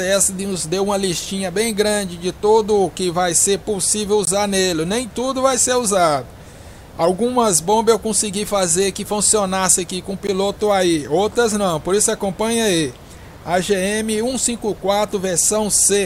nos deu uma listinha bem grande de tudo o que vai ser possível usar nele. Nem tudo vai ser usado. Algumas bombas eu consegui fazer que funcionasse aqui com piloto AI, outras não. Por isso acompanha aí a GM 154 versão C.